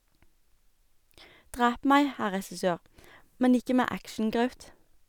Drep meg, herr regissør, men ikke med actiongraut.